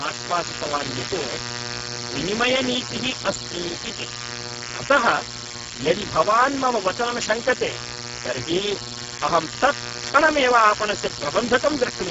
आश्वसितवान् यत् विनिमयनीतिः अस्ति इति, अतः यदि भवान् मम वचनं शङ्कते तर्हि अहं तत्क्षणमेव आपणस्य प्रबन्धकं द्रष्टुम्